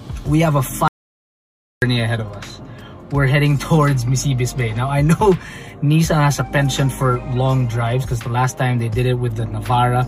we have a 500 journey ahead of us. We're heading towards Misibis Bay. Now I know Nissan has a penchant for long drives because the last time they did it with the Navara